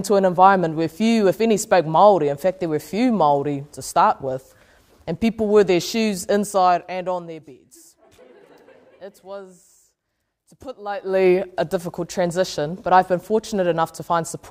into an environment where few, if any, spoke Māori. In fact, there were few Māori to start with, and people wore their shoes inside and on their beds. it was to put lightly, a difficult transition, but I've been fortunate enough to find support